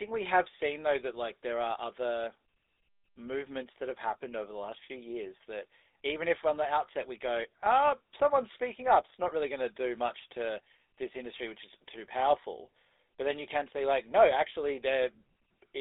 think we have seen though that like there are other movements that have happened over the last few years that even if on the outset we go, ah, uh, someone's speaking up, it's not really going to do much to this industry, which is too powerful. But then you can say like, no, actually, there,